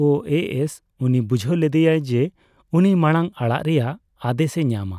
ᱳᱹ ᱮᱹ ᱮᱥ ᱩᱱᱤ ᱵᱩᱡᱷᱟᱹᱣ ᱞᱮᱫᱮᱭᱟ ᱡᱮ ᱩᱱᱤ ᱢᱟᱲᱟᱝ ᱟᱲᱟᱜ ᱨᱮᱭᱟᱜ ᱟᱫᱮᱥ ᱮ ᱧᱟᱢ ᱟ